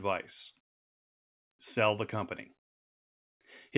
advice sell the company.